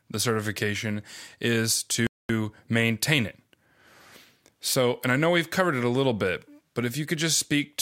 the certification is to maintain it. So, and I know we've covered it a little bit, but if you could just speak